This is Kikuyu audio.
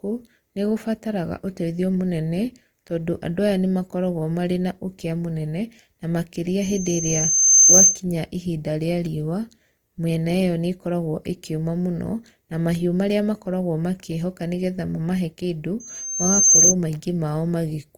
nĩ gũbataraga ũteithio mũnene, tondũ andũ aya nĩ makoragwo marĩ na ũkĩa mũnene, na makĩria hĩndĩ ĩrĩa gwakinya ihinda rĩa riũa, mĩena ĩyo nĩ ĩkoragwo ĩkĩũma mũno, na mahiũ marĩa makoragwo makĩhoka nĩgetha mamahe kĩndũ, magakorwo maingĩ mao magĩkua.